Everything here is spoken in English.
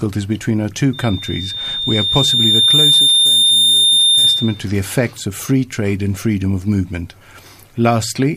difficulties between our two countries, we are possibly the closest friends in Europe is testament to the effects of free trade and freedom of movement. Lastly,